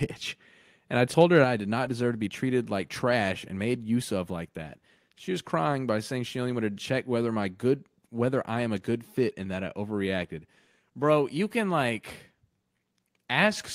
bitch. And I told her I did not deserve to be treated like trash and made use of like that. She was crying by saying she only wanted to check whether my good whether I am a good fit and that I overreacted. Bro, you can like ask